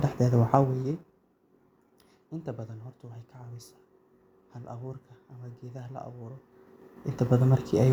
dhexdeeda waxaa waay, inta badan horta waxay ka caawisaa hal abuurka ama geedaha la abuuro. Inta badan marka ay